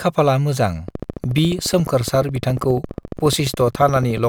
खाफाला मोजां बि सोमखोर सार बिथांखौ बशिष्ट थानानि